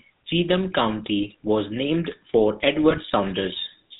Cheatham County was named for Edward Saunders